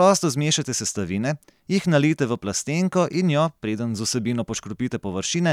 Preprosto zmešajte sestavine, jih nalijte v plastenko in jo, preden z vsebino poškropite površine,